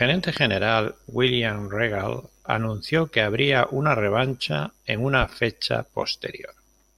Gerente General William Regal, anunció que habría una revancha en una fecha posterior.